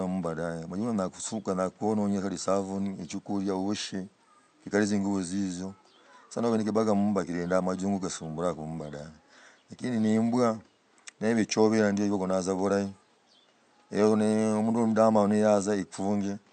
ammumba dabe manyi inyala kusukana kuononia isabini echoku wosh tsikali tzinguba shishio. So noli nenda kibaga mumba yilindaa amajungu yessumbilaa amumba dabe lakini ne imbwa niba echoba ndio egona tza bulahi uena omunds mudamanu neyatza ekunge